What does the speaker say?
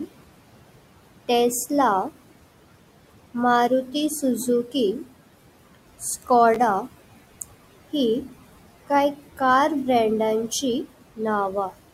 Tesla, Maruti Suzuki, Skoda हे काई car ब्रँडांची नावं।